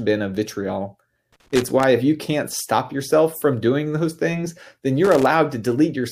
bin of vitriol. It's why if you can't stop yourself from doing those things, then you're allowed to delete your